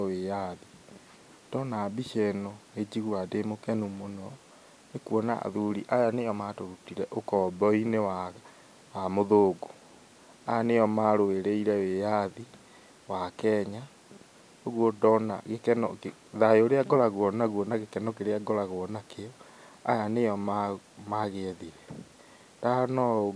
wĩyathi, ndona mbica ĩno nĩ njiguaga ndĩmũkenu mũno, nĩ kuona athuri aya nĩo matũrutire ũkombo-inĩ wa wa mũthũngũ, aya nĩo marũĩrĩire wiyathi wa Kenya, ũguo ndona gĩkeno thayũ ũrĩa ngoragwo naguo, na gĩkeno kĩrĩa ngoragwo nakĩo aya nĩ nĩyo ma magĩethire, ndona ũũ